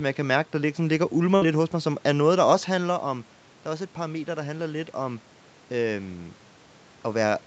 jeg kan mærke, der ligesom ligger ulmer lidt hos mig, som er noget, der også handler om, der er også et parameter, der handler lidt om øhm, at være